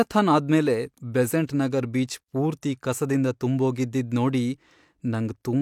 marathon ಆದ್ಮೇಲೆ Besant Nagar beach ಪೂರ್ತಿ ಕಸದಿಂದ ತುಂಬೋಗಿದ್ದಿದ್ ನೋಡಿ ನಂಗ್